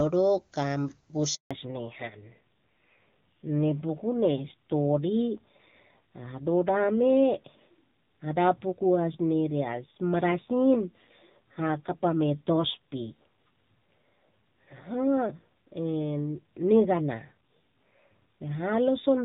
kam. bus hasne han. Nonei pukune stori. doo dane ara puku has nerias marasin kapame tos. pi. Ha?E nigana. le haloson